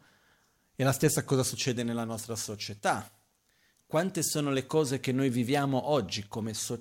E la stessa cosa succede nella nostra società. Quante sono le cose che noi viviamo oggi come